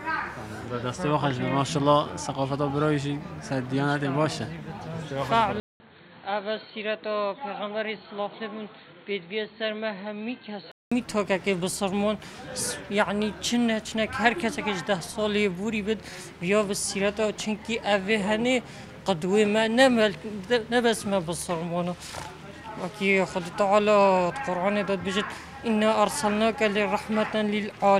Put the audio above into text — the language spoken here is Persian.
به دسته بخش ما الله ثقافت ها برایش برایشی دیانت باشه فعلا اول سیرت پیغمبر اسلام لبون بدوی سر ما همی کس همی تاکه که بسرمان یعنی چنه چنه هر کسی که ده سالی بوری بد بیا به سیرت ها چنکی اوه هنه قدوه ما نبس ما بسرمانه وكي خد تعالى القرآن داد بجد إنا أرسلناك لرحمة للعالمين